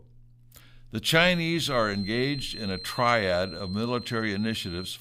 The Chinese are engaged in a triad of military initiatives